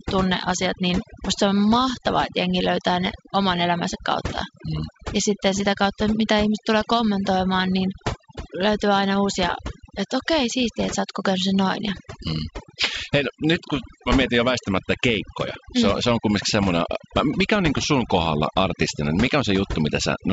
tunneasiat, niin musta se on mahtavaa, että jengi löytää ne oman elämänsä kautta. Mm. Ja sitten sitä kautta, mitä ihmiset tulee kommentoimaan, niin löytyy aina uusia, että okei, siistiä, että sä oot kokenut sen noin. Ja. Mm. Hei, no, nyt kun mä mietin jo väistämättä keikkoja, mm. se on, mm. se on kumminkin semmoinen, mikä on niin sun kohdalla artistina, niin mikä on se juttu, mitä sä, no